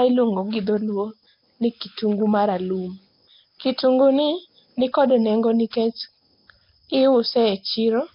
ilero gi Dholuo ni kitungu maralum. Kitungu ni nikod nengo nikech iuse e chiro